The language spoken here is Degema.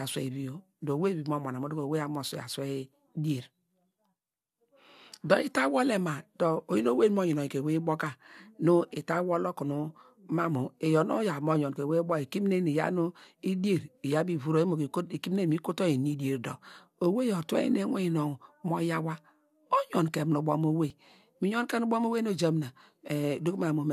asweivi dor oweivivi mo mona mo duko mamu oweiyo abokunu mo swei asweidier` dor ita wole ma dor oyin owei nu mo youke ewey ubo ka nu ita wole okunu mamu iyor nu oyi abo kunu mo yonke ewey ubo yor ikiminen iyaw nu idier iyaw mi vura wor umoo tubo ikiminen me kotu oyi ini dier dor oweiyo otwenu inwin nonw mo yawaw oyon munu ke mu ubo mu owei, mi yonke nu ubo mu owei nu ojamina eduko mamu